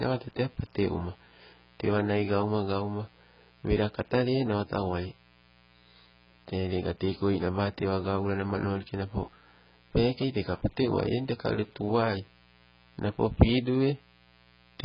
tete pate uma, tewanai gauma, gauma wela kata leno tauwai, tee lega, te koinaba tewa gaula namanolike napo, peekei teka pate uwai. Eng teka ule tuwai napo pidue